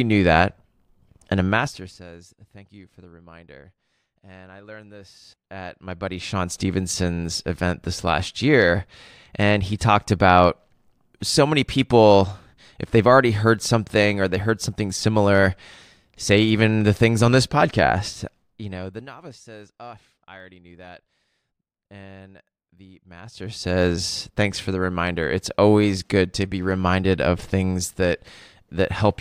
knew that. And a master says, Thank you for the reminder. And I learned this at my buddy Shawn Stevenson's event this last year. And he talked about so many people, if they've already heard something or they heard something similar, say even the things on this podcast, you know, the novice says, Oh, I already knew that. And the master says, "Thanks for the reminder. It's always good to be reminded of things that that help